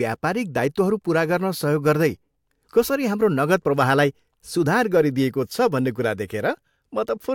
व्यापारिक दायित्वहरू पुरा गर्न सहयोग गर्दै कसरी हाम्रो नगद प्रवाहलाई सुधार गरिदिएको छ भन्ने कुरा देखेर म त